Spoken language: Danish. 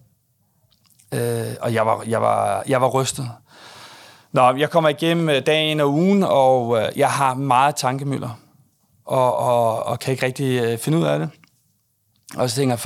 øh, og jeg, var, jeg, var, jeg var rystet. Nå, jeg kommer igennem øh, dagen og ugen, og øh, jeg har meget tankemøller, og, og, og kan ikke rigtig øh, finde ud af det. Og så tænker jeg,